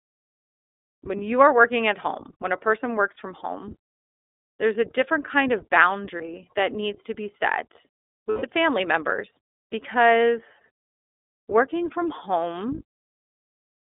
when you are working at home, when a person works from home, there's a different kind of boundary that needs to be set the family members because working from home